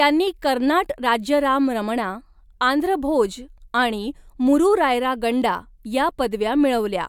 त्यांनी 'कर्नाट राज्य राम रमणा', 'आंध्र भोज' आणि 'मूरू रायरा गंडा' या पदव्या मिळवल्या.